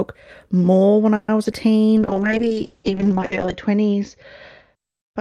more when I was a teen or maybe even my early 20s. But